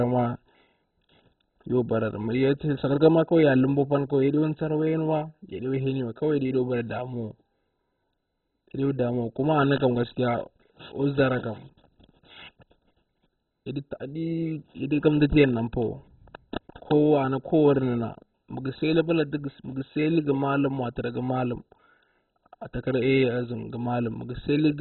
ma yakwa barari, sakakka ina lunbwa yaɗi kwa heni wa, kawai yaɗi bara damuwa, koma kam anna gaskiya akwa zara kam aɗi ya ɗi ka mda natu yar na pa wa ko wari ana, ma nga sili akwa luktu nga silalari apan antu ma tara ata kura ce azan nga mallam. Ima i mallam, masa silali nga